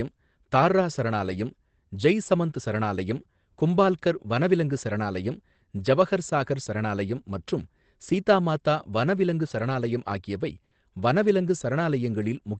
தார்ரா சரணாலயம், ஜெய்சமந்த் சரணாலயம், கும்பால்கர் வனவிலங்கு சரணாலயம், ஜவஹர் சாகர் சரணாலயம் மற்றும் சீதா மாதா வனவிலங்கு சரணாலயம் ஆகியவை வனவிலங்கு சரணாலயங்களில்